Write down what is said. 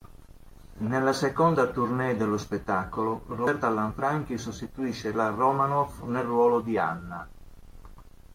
Nella seconda tournée dello spettacolo, Roberta Lanfranchi sostituisce la Romanoff nel ruolo di Anna.